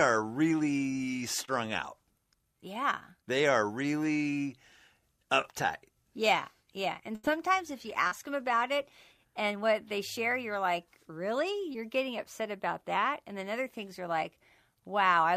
are really strung out. Yeah. They are really uptight. Yeah, yeah. And sometimes if you ask them about it and what they share, you're like, really? You're getting upset about that? And then other things are like, wow, I